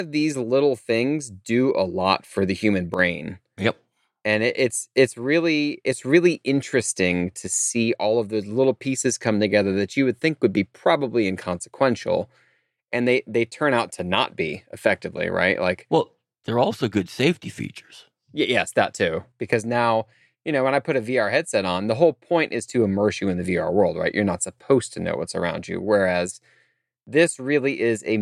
of these little things do a lot for the human brain. Yep. And it's it's really it's really interesting to see all of those little pieces come together that you would think would be probably inconsequential and they they turn out to not be effectively right like well they're also good safety features y- yes that too because now you know when i put a vr headset on the whole point is to immerse you in the vr world right you're not supposed to know what's around you whereas this really is a